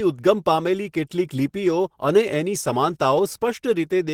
ઉદ્ગમ પામેલી કેટલીક લિપિઓ અને એની સમાનતાઓ સ્પષ્ટ રીતે